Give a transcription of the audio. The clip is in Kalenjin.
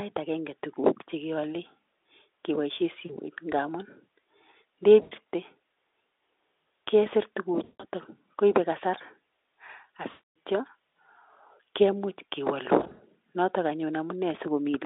sait agege tukuk chekealei kebaishe simoit amun ndebirte, kesir tukuk chotok koibei kasar asi neityo kemuch kewalun, notok anyun amune sikomi